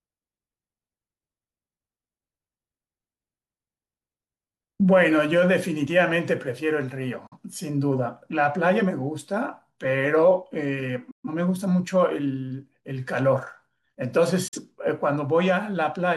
Bueno, yo definitivamente prefiero el río, sin duda. La playa me gusta, pero eh, me gusta mucho el, el calor. Entonces, eh, cuando voy a la